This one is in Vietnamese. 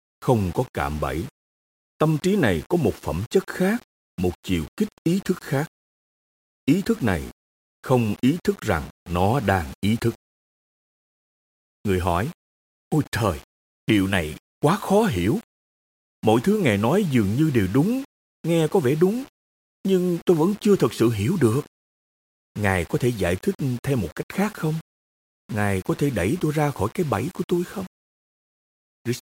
không có cạm bẫy tâm trí này có một phẩm chất khác một chiều kích ý thức khác ý thức này không ý thức rằng nó đang ý thức người hỏi ôi trời điều này quá khó hiểu mọi thứ ngài nói dường như đều đúng nghe có vẻ đúng nhưng tôi vẫn chưa thật sự hiểu được ngài có thể giải thích thêm một cách khác không ngài có thể đẩy tôi ra khỏi cái bẫy của tôi không